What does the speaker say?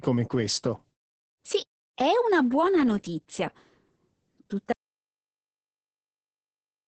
come questo. Sì, è una buona notizia. Tuttavia, possibile